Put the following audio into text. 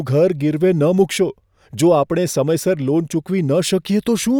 ઘર ગીરવે ન મૂકશો. જો આપણે સમયસર લોન ચૂકવી ન શકીએ તો શું?